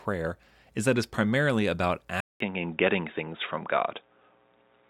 prayer is that it's primarily about asking and getting things from God.